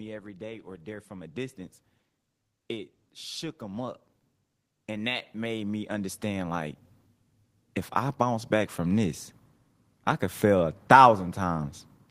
me every day or there from a distance, it shook them up. And that made me understand like if I bounce back from this, I could fail a thousand times.